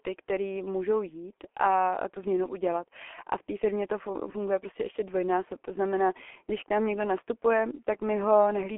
ty, který můžou jít a, a tu změnu udělat. A v té firmě to funguje prostě ještě dvojnásob. To znamená, když k nám někdo nastupuje, tak my ho